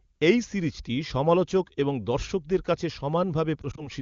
এই সিরিজটি সমালোচক এবং দর্শকদের কাছে সমানভাবে প্রশংসিত